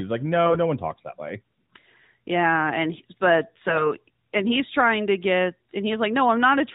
use. Like, no, no one talks that way. Yeah, and he's, but so and he's trying to get and he's like, no, I'm not a